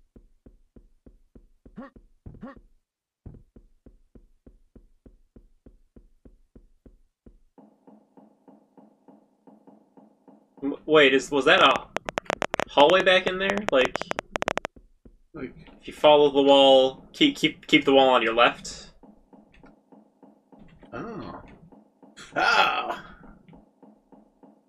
Wait, is was that a hallway back in there? Like, like if you follow the wall, keep keep keep the wall on your left. Oh. Oh.